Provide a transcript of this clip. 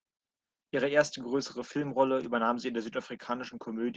Ihre erste größere Filmrolle übernahm sie in der südafrikanischen Komödie